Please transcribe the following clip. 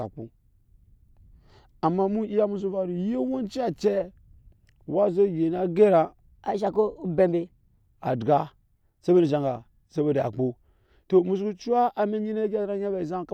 gya kpo amma mu iya musu ya oyɔwenci acɛ wa ze yen ageraŋ a shaŋke obe mbe agya sobo de enshe aga sobode a kpo to musu ku ciyta amɛk, nyi ne egya sana ve ewe ezam